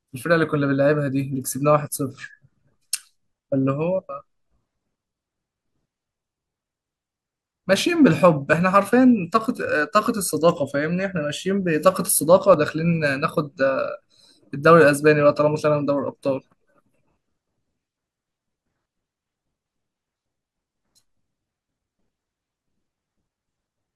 الفرقه اللي كنا بنلعبها دي اللي كسبناها 1-0 اللي هو ماشيين بالحب احنا حرفيا طاقه آه، طاقه الصداقه فاهمني احنا ماشيين بطاقه الصداقه وداخلين ناخد آه، الدوري الاسباني بقى طالما طلعنا من دوري الابطال